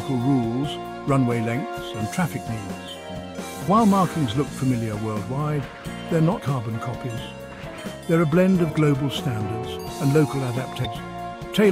local rules, runway lengths and traffic needs. while markings look familiar worldwide, they're not carbon copies. They're a blend of global standards and local adaptations,